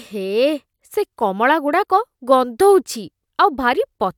ଏହେଃ, ସେ କମଳାଗୁଡ଼ାକ ଗନ୍ଧଉଚି, ଆଉ ଭାରି